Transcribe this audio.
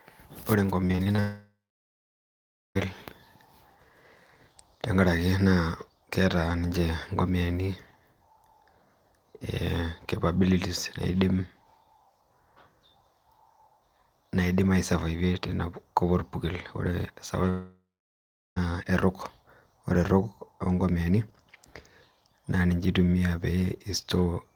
Ore inkomiyani naa tenkaraki keeta ninje inkomiyani inkidimat naidim atamanyisho teina kop orpurkel Ore erhug oonkomiyani naa ninje itumia ashumie